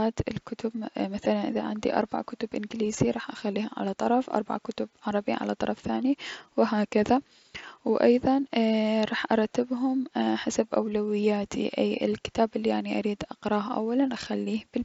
الكتب اي مثلا اذا عندي اربع كتب انكليزي راح اخليها على طرف، اربع كتب عربي على طرف ثاني و هكذا و ايضا راح ارتبهم حسب اولوياتي يعني الكتاب الي اني اريد اقراه اولا راح اخليه